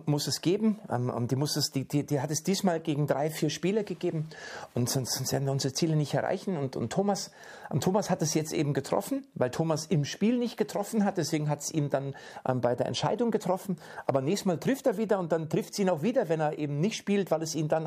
muss es geben. Ähm, die, muss es, die, die, die, hat es diesmal gegen drei, vier Spieler gegeben. Und sonst, sonst werden wir unsere Ziele nicht erreichen. Und, und Thomas, ähm, Thomas hat es jetzt eben getroffen, weil Thomas im Spiel nicht getroffen hat. Deswegen hat es ihm dann ähm, bei der Entscheidung getroffen. Aber nächstes Mal trifft er wieder und dann trifft es ihn auch wieder, wenn er eben nicht spielt, weil es ihn dann